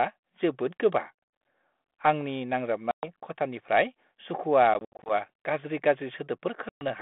जोबोद गोबा, आंनि नांजाबनाय खथानिफ्राय सुखुवा-बुखुवा गाज्रि-गाज्रि सोदोबफोर खोनानो